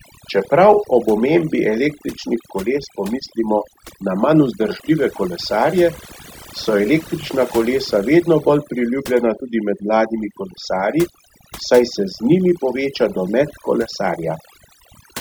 Čeprav ob omembi električnih koles pomislimo na manj vzdržljive kolesarje, so električna kolesa vedno bolj priljubljena tudi med mladimi kolesarji, saj se z njimi poveča domet kolesarja.